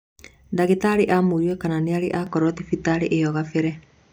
Ndagĩtarĩ amũria kana nĩarĩ akorwo thibitarĩ ĩyo kabele